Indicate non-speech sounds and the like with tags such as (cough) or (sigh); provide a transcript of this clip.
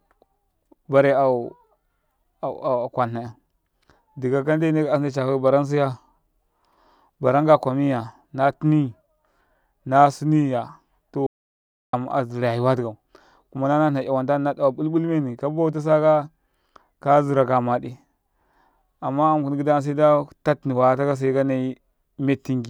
bare (hesitation) akwa hna yan dikau ka ndeneka asne cafai baransuya baranka kwamiyya na tunui nasanuyya to tam arayuwa tukau kuma na hna 'ya wanta hni na dawa bulbul meni kabautisakaya kazirau ka maɗe amma ankum ɡida yam se ɗa yaɗtini waya takau sekanai mettinki